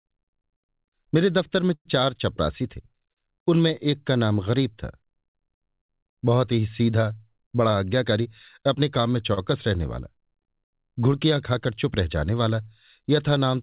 मेरे दफ्तर में चार चपरासी थे उनमें एक का नाम गरीब था बहुत ही सीधा बड़ा आज्ञाकारी अपने काम में चौकस रहने वाला घुड़कियां खाकर चुप रह जाने वाला यथा नाम